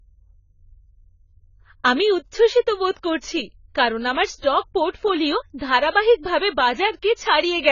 আমি উচ্ছ্বসিত বোধ করছি কারণ আমার স্টক পোর্টফোলিও ধারাবাহিকভাবে বাজারকে ছাড়িয়ে